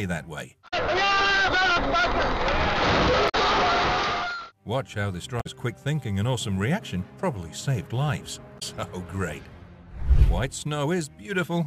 that way. Watch how this driver's quick thinking and awesome reaction probably saved lives. So great. White snow is beautiful,